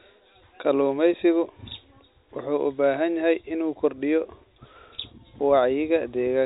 Kalluumeysigu wuxuu u baahan yahay inuu kordhiyo wacyiga deegaanka.